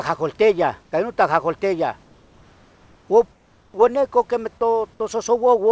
tajaholtiyah, ica inun tajaholtia, oun, oun neco. quemeh to, tososouauah,